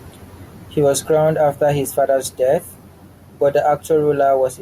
He was crowned after father's death, but the actual ruler was